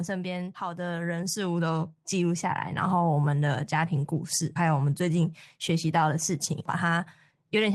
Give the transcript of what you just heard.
身边好的人事物都记录下来，然后我们的家庭故事，还有我们最近学习到的事情，把它有点